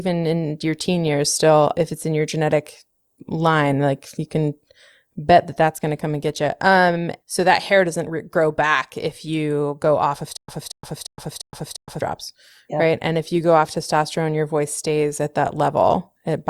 even in your teen years still, if it's in your genetic line, like you can bet that that's going to come and get you. Um, so that hair doesn't re- grow back if you go off of drops, yep. right? And if you go off testosterone, your voice stays at that level it